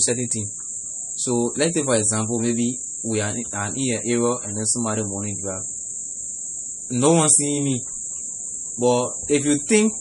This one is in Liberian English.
certain thing so let take for example maybe we ar- I in a area and then somebody money drop no one seeing me but if you think